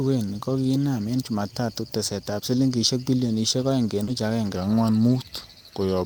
tuen kokinaam en Jumatatu tesetab silingisiek bilionisiek oeng kenuch agenge angwan mut koyob